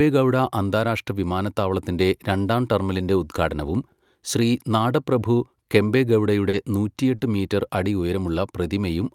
കെംപെഗൗഡ അന്താരാഷ്ട്ര വിമാനത്താവളത്തിന്റെ രണ്ടാം ടെർമിനലിന്റെ ഉദ്ഘാടനവും ശ്രീ നാഡപ്രഭു കെംപെഗൗഡയുടെ നൂറ്റിയെട്ട് മീറ്റർ അടി ഉയരമുള്ള പ്രതിമയും